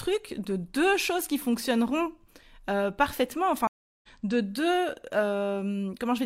truc de deux choses qui fonctionneront euh, parfaitement, enfin, de deux, euh, comment je vais